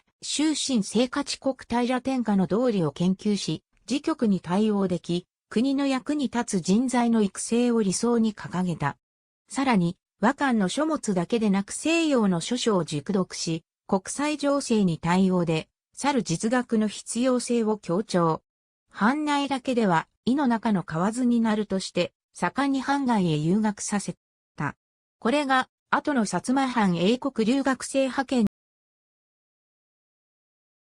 終身生活国平天下の道理を研究し、自局に対応でき、国の役に立つ人材の育成を理想に掲げた。さらに、和漢の書物だけでなく西洋の書書を熟読し、国際情勢に対応で去る実学の必要性を強調。藩内だけでは、井の中の蛙になるとして、盛んに藩外へ遊学させた。これが、後の薩摩藩英国留学生派遣末